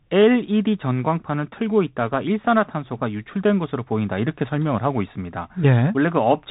LED 전광판을 틀고 있다가 일산화탄소가 유출된 것으로 보인다 이렇게 설명을 하고 있습니다. 예. 원래 그